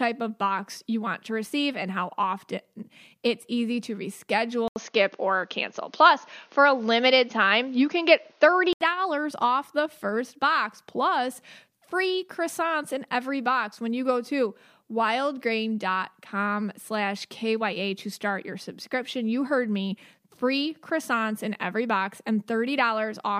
type of box you want to receive and how often. It's easy to reschedule, skip, or cancel. Plus, for a limited time, you can get $30 off the first box, plus free croissants in every box when you go to wildgrain.com slash KYA to start your subscription. You heard me free croissants in every box and $30 off